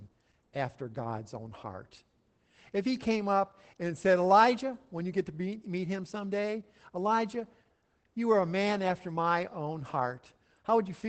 after God's own heart. If he came up and said, Elijah, when you get to meet him someday, Elijah, you are a man after my own heart. How would you feel?